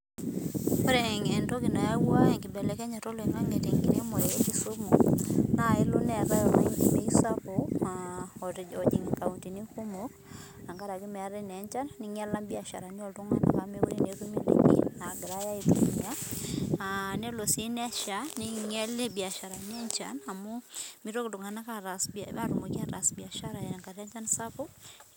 ore entoki nayawua enkibelekenyata oloingani tenkiremore naa kelo nelotu olameyu sapuk naakelo ninyal imbiasharani oleng ore sii doi enchan sapuk